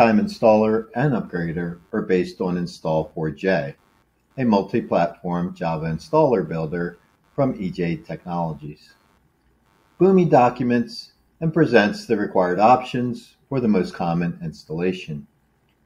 installer and upgrader are based on Install4j, a multi-platform Java installer builder from EJ Technologies. Boomi documents and presents the required options for the most common installation.